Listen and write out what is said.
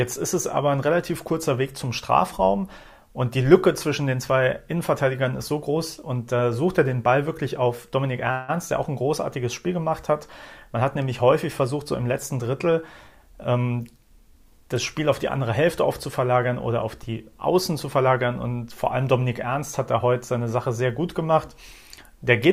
Jetzt ist es aber ein relativ kurzer Weg zum Strafraum und die Lücke zwischen den zwei Innenverteidigern ist so groß und da sucht er den Ball wirklich auf Dominik Ernst, der auch ein großartiges Spiel gemacht hat. Man hat nämlich häufig versucht, so im letzten Drittel ähm, das Spiel auf die andere Hälfte oft zu verlagern oder auf die Außen zu verlagern. Und vor allem Dominik Ernst hat da heute seine Sache sehr gut gemacht. Der geht